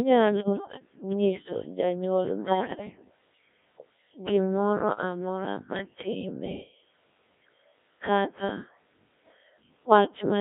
onyalo nyiso janyuol mare gimoro amora matime kata wach